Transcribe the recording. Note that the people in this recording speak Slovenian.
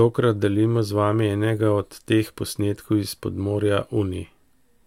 Tokrat delimo z vami enega od teh posnetkov iz podmorja Unij.